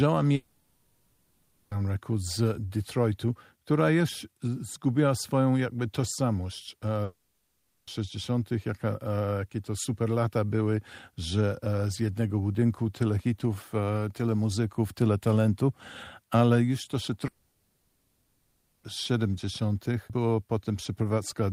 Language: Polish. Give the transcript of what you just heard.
wzięła Records z Detroitu, która już zgubiła swoją jakby tożsamość. E, 60., jaka, e, jakie to super lata były, że z jednego budynku tyle hitów, tyle muzyków, tyle talentu, ale już to się trochę 70. Było potem przeprowadzka